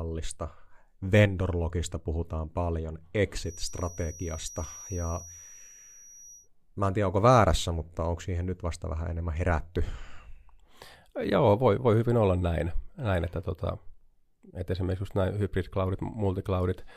vendorlogista puhutaan paljon, exit-strategiasta ja – Mä en tiedä, onko väärässä, mutta onko siihen nyt vasta vähän enemmän herätty? Joo, voi, voi hyvin olla näin, näin että, tota, että esimerkiksi just nämä hybrid-cloudit, multi-cloudit,